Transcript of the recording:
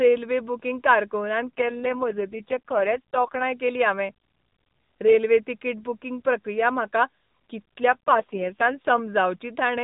Railway booking कारकुनान केल्ले मजतीची खरेंच तोखणाय केली हांवें. रेल्वे तिकीट बुकींग प्रक्रिया म्हाका कितल्या पासियेंसान समजावची ताणें!